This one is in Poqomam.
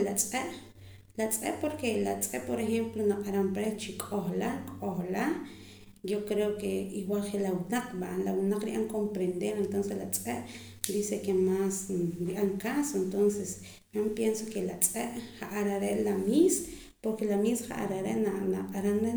la tz'e' la tz'e' porke por ejemplo la tz'e' naq'aram pa reh chik'ihla k'ohla yo creo que igual je' la winaq verda la winaq nrib'an comprender entonce la tz'e' dice que maas nrib'an caso entoces han pienso ke la tz'e' ja'ar are' la miis porke la miis ja'ar are' naq'aram reh